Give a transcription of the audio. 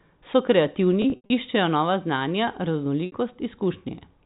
So kreativni, iščejo nova znanja, raznolikost, izkušnje ...